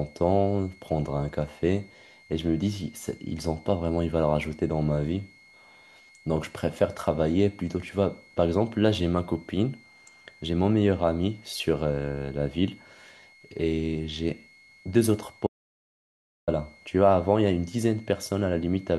temps, prendre un café, et je me dis, c'est- ils ont pas vraiment une valeur ajoutée dans ma vie. Donc, je préfère travailler plutôt, tu vois. Par exemple, là, j'ai ma copine, j'ai mon meilleur ami sur euh, la ville et j'ai deux autres potes. voilà. Tu vois, avant, il y a une dizaine de personnes à la limite